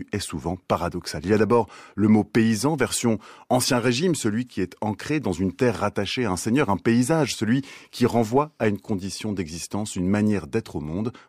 est souvent paradoxal. Il y a d'abord le mot paysan, version ancien régime, celui qui est ancré dans une terre rattachée à un seigneur, un paysage, celui qui renvoie à une condition d'existence, une manière d'être au monde.